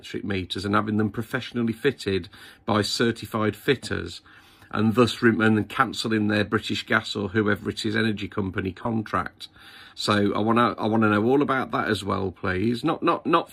meters and having them professionally fitted by certified fitters and thus and cancelling their British Gas or whoever it is energy company contract. So I want to I want to know all about that as well, please. Not not not